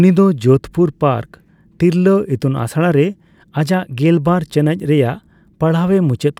ᱩᱱᱤ ᱫᱚ ᱡᱳᱫᱷᱯᱩᱨ ᱯᱟᱨᱠ ᱛᱤᱨᱞᱟᱹ ᱤᱛᱩᱱᱟᱥᱲᱟ ᱨᱮ ᱟᱡᱟᱜ ᱜᱮᱞᱵᱟᱨ ᱪᱟᱱᱟᱪ ᱨᱮᱭᱟᱜ ᱯᱟᱲᱦᱟᱣᱮ ᱢᱩᱪᱟᱹᱫ